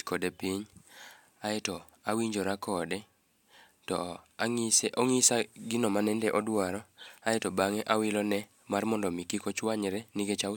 kode piny aeto awinjora kode to anyise onyisa gino manende odwaro kaeto bang'e awilone mondo kik ochanywre nikech